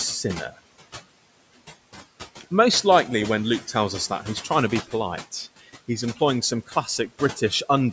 sinner. Most likely, when Luke tells us that, he's trying to be polite. He's employing some classic British